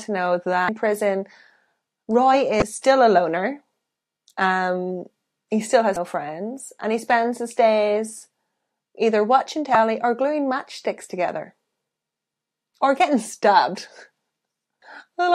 to know that prison, Roy still a loner. Um, he still has no friends, and he spends his days either watching telly or gluing matchsticks together or getting stabbed.